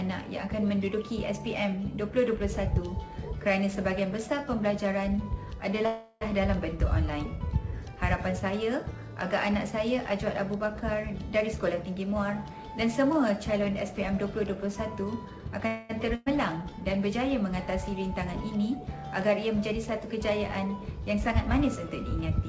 anak-anak yang akan menduduki SPM 2021 kerana sebahagian besar pembelajaran adalah dalam bentuk online. Harapan saya agar anak saya Ajwat Abu Bakar dari Sekolah Tinggi Muar dan semua calon SPM 2021 akan terus cemerlang dan berjaya mengatasi rintangan ini agar ia menjadi satu kejayaan yang sangat manis untuk diingati.